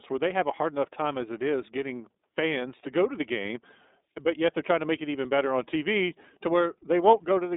this, where they have a hard enough time as it is getting fans to go to the game, but yet they're trying to make it even better on TV to where they won't go to the